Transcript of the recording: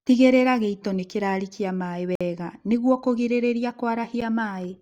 Tigĩrĩra gĩito nĩkĩrarikia maĩĩ wega nĩguo kũgirĩrĩria kũarahia maĩĩ